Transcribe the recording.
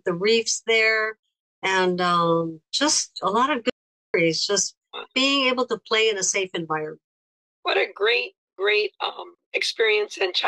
the reefs there. And um, just a lot of good memories, just being able to play in a safe environment. What a great, great um, experience and